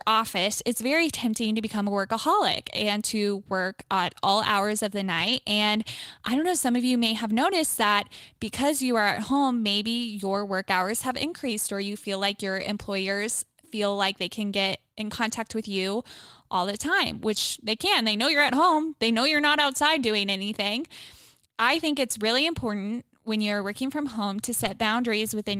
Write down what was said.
office, it's very tempting to become a workaholic and to work at all hours of the night. And I don't know, some of you may have noticed that because you are at home, maybe your work hours have increased or you feel like your employers feel like they can get in contact with you all the time, which they can. They know you're at home, they know you're not outside doing anything. I think it's really important when you're working from home to set boundaries within